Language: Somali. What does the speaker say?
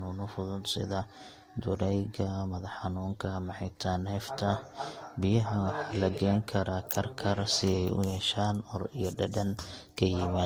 xanuunno fudud sida durayga, madax xanuunka, ama xitaa neefta. Biyaha waxaa la geyn karaa karkar si ay u yeeshaan ur iyo dhadhan ka yimaada